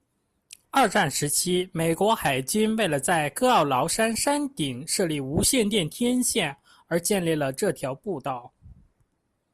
二战时期美国海军为了在科奥劳山山顶设立无线电天线而建立了这条步道。